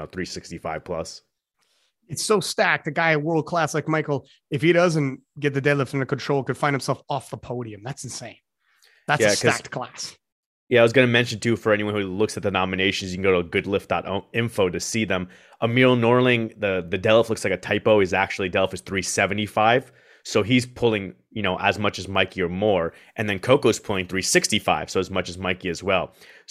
know, 365 plus. It's so stacked. A guy world class like Michael, if he doesn't get the deadlift under control, could find himself off the podium. That's insane. That's yeah, a stacked class. Yeah, I was going to mention too for anyone who looks at the nominations, you can go to goodlift.info to see them. Emil Norling, the the Delph looks like a typo. He's actually Delph is 375. So he's pulling, you know, as much as Mikey or more. And then Coco's pulling 365, so as much as Mikey as well.